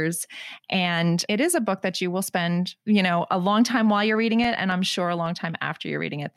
And it is a book that you will spend, you know, a long time while you're reading it. And I'm sure a long time after you're reading it,